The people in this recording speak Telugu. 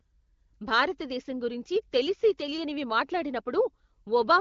భారతదేశం గురించి తెలిసీ తెలియనివి మాట్లాడినప్పుడు ఒబామా